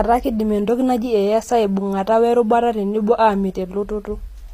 kindim entoki naji AS aibungata werubata tenebo, amit elototo.